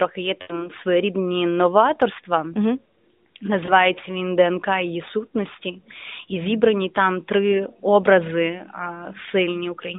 трохи є своєрідні новаторства. Угу. Називається він ДНК її сутності. І зібрані там три образи а, сильні українські,